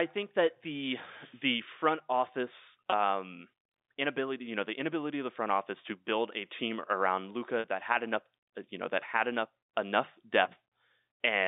think that the the front office um, inability, you know, the inability of the front office to build a team around Luka that had enough, uh, you know, that had enough enough depth and